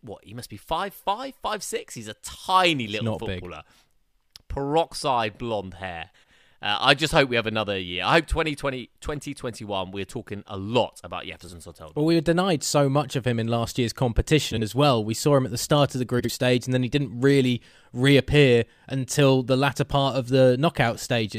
what, he must be five five five six. five, He's a tiny little footballer. Big. Peroxide blonde hair uh, I just hope we have another year. I hope 2020, 2021, we're talking a lot about Jefferson Soteldo. Well, we were denied so much of him in last year's competition as well. We saw him at the start of the group stage, and then he didn't really reappear until the latter part of the knockout stages.